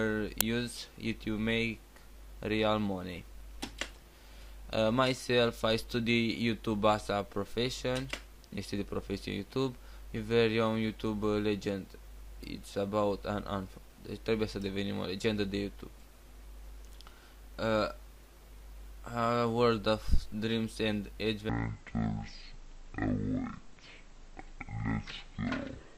use it to make real money. Uh, myself, I study YouTube as a profession. Este de profesie YouTube. E very own YouTube legend. It's about an anthem. Deci trebuie să devenim o legendă de YouTube. Uh, a world of dreams and adventures awaits. Let's go.